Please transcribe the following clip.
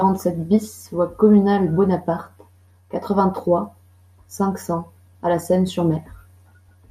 quarante-sept BIS voie Communale Bonaparte, quatre-vingt-trois, cinq cents à La Seyne-sur-Mer